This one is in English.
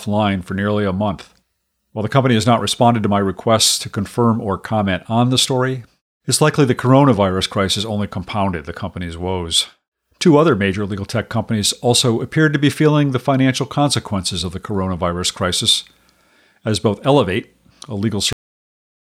offline for nearly a month. While the company has not responded to my requests to confirm or comment on the story, it's likely the coronavirus crisis only compounded the company's woes. Two other major legal tech companies also appeared to be feeling the financial consequences of the coronavirus crisis as both Elevate, a legal